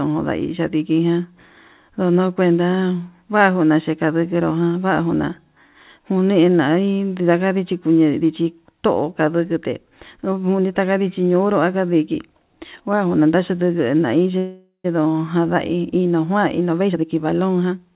yen ndai ndadiki yan ndono kuenta vanguu ndeda ndikenro njuan vanguna, njune nai kuu ñee dichi to'o kandukete nujune taka ndiche ño'o unru aka ndiki kuan undaka chinde chindai yeno ján ndanai ndino njuain indu veiya ndiki balón ján.